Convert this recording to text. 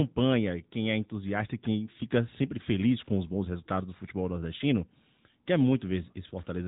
acompanha, quem é entusiasta e quem fica sempre feliz com os bons resultados do futebol nordestino, quer muito ver esse Fortaleza